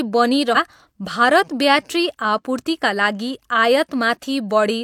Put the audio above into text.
बनिइरहँदा Bharat battery आपूर्तिका लागि आयातमाथि बढी